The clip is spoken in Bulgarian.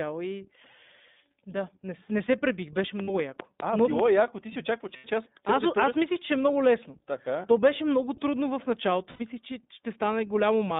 цяло и... Да, не, не се пребих, беше много яко. А, но, било е яко, ти си очаква, че, че аз... Аз, история... аз мислих, че е много лесно. Така. То беше много трудно в началото мислих, че ще стане голямо